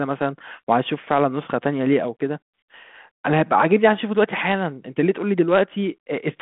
مثلا وعايز أشوف فعلا نسخة تانية ليه أو كده انا هبقى عاجبني عشان اشوفه دلوقتي حالا انت ليه تقول لي دلوقتي آه،